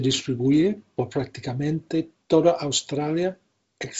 distribuye por prácticamente toda Australia